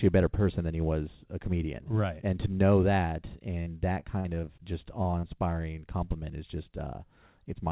a better person than he was a comedian. Right. And to know that and that kind of just awe inspiring compliment is just uh, it's